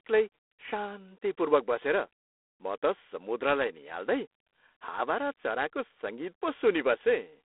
एक्लै शान्तिपूर्वक बसेर म त समुद्रलाई नियाल्दै हावा र चराको सङ्गीत पो सुनिबसेँ।